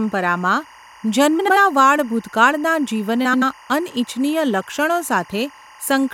પરંપરામાં, જન્મના વાળ ભૂતકાળના જીવનના અનિચ્છનીય લક્ષણો સાથે